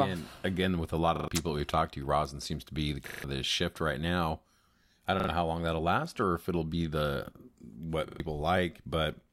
again, Rough. again, with a lot of the people we've talked to, rosin seems to be the kind of the shift right now. I don't know how long that'll last or if it'll be the what people like, but